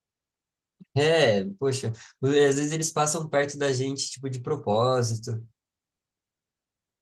É, poxa, às vezes eles passam perto da gente, tipo, de propósito.